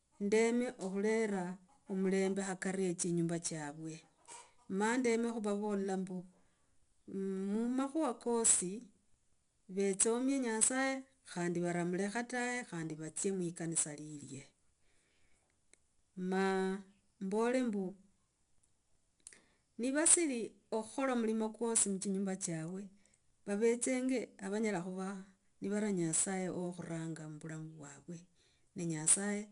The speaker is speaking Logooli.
ndeme okhulera omulembe akari echinyumba chiavwe. Ma ndeme khuvalola ombu mumakhuva kosi vetsomie nyasaye khandi varamlekha tawe khandi vatsie mulikanisa lilye. Ma mbole mbu nivasiri okhola mulimo kwosi muchinyumba chiavwe, vavetsenge avanyela khuva nivara nyasaye wakhuranga muvulamu vwave ne nyasaye